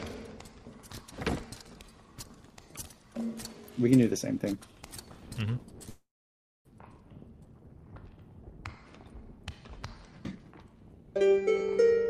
We can do the same thing. Mm -hmm.